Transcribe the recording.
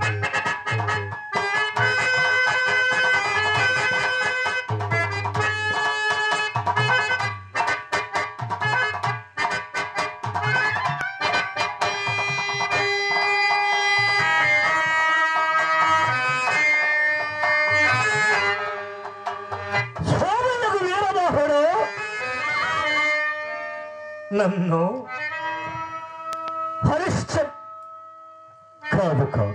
నన్ను హరిశ్చ కాదు కాదు